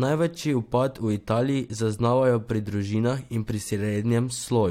Največji upad v Italiji zaznavajo pri družinah in pri srednjem sloju.